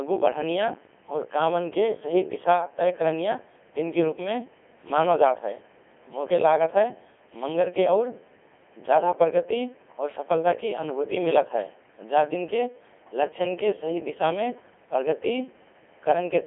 अग्गु बढनिया और कामन्के सहि दिशा तय करनिया दिनके रुपमे मानो जात हए । मोके लागत हए, मंगरके और जाधा प्रगति और सफलताकि अनुभूति मिलत हए । जा दिनके लक्ष्यन्के सहि दिशामे प्रगति करनके